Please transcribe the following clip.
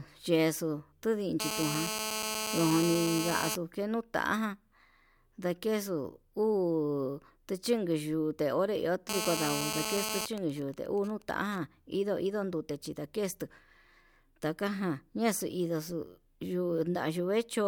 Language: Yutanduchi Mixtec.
yexuu tundichi tuján ndoni ndaxuu kenuu tajan ndakexu uu ndichiken yuu, nde onré nduu ndikondau ndakexu chine yute unuta'a indo indo ndute chindakento takajan ña'a xuu indo xuu, yuu nando vechoján